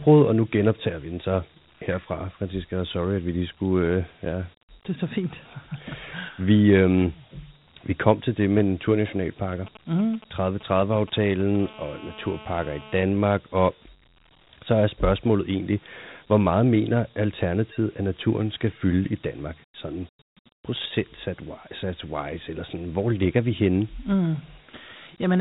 og nu genoptager vi den så herfra. Francisca, sorry, at vi lige skulle... Øh, ja. Det er så fint. vi, øh, vi kom til det med naturnationalparker. Mm. 30-30-aftalen og naturparker i Danmark. Og så er spørgsmålet egentlig, hvor meget mener Alternativet, at naturen skal fylde i Danmark? Sådan procentsat-wise, eller sådan, hvor ligger vi henne? Mm. Jamen